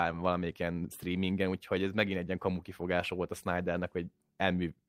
bármi, valamelyik ilyen streamingen, úgyhogy ez megint egy ilyen kamu kifogása volt a Snydernek, hogy elmű,